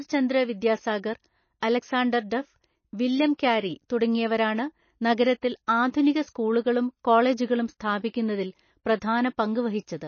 ഈശ്വർചന്ദ്രവിദ്യാസാഗർ, Alexander duff, William carry തുടങ്ങിയവരാണ് നഗരത്തിൽ ആധുനിക സ്കൂളുകളും കോളജുകളും സ്ഥാപിക്കുന്നതിൽ പ്രധാന പങ്ക് വഹിച്ചത്.